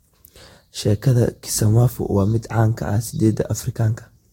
Sheekada kisamvu waa mid caan ka ah8 Afrikaanka.